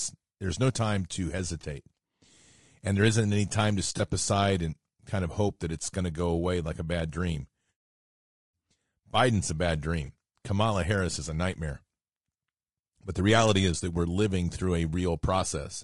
it's there's no time to hesitate. And there isn't any time to step aside and kind of hope that it's going to go away like a bad dream. Biden's a bad dream. Kamala Harris is a nightmare. But the reality is that we're living through a real process